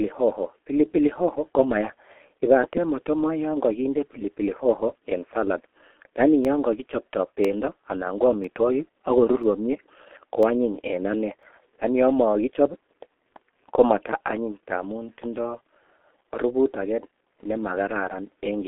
hoho, pilipili hoho komayaa. Kobaten motomoche yon kokinden pilipili hoho eng salad. Kobaten yon ko kichobtoo bendo anan ko amitwogiik ak korur komie koanyiny eng ane, lakini yon mokichob komataa anyin ngamin tindoo aribuut age nemakararan eng